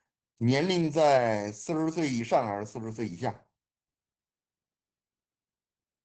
年龄在四十岁以上还是四十岁以下？